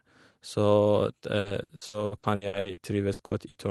så Så kan jeg trives godt i